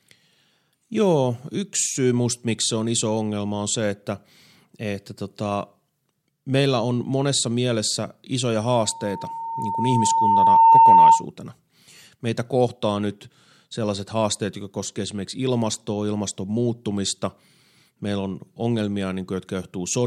Joo, yksi syy musta, miksi se on iso ongelma on se, että, että tota, meillä on monessa mielessä isoja haasteita niin kuin ihmiskuntana kokonaisuutena. Meitä kohtaa nyt sellaiset haasteet, jotka koskevat esimerkiksi ilmastoa, ilmaston muuttumista – Meillä on ongelmia, niin kuin, jotka johtuu